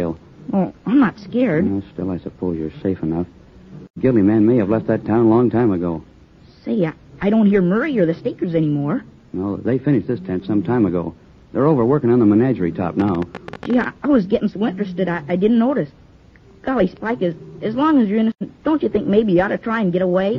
Well, I'm not scared. still, I suppose you're safe enough. The guilty man may have left that town a long time ago. Say, I, I don't hear Murray or the Stakers anymore. No, they finished this tent some time ago. They're over working on the menagerie top now. Gee, I, I was getting so interested I, I didn't notice. Golly, Spike, as, as long as you're innocent, don't you think maybe you ought to try and get away?